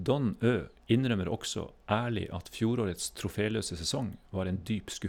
Don Ø innrømmer også ærlig at fjorårets troféløse sesong var en dyp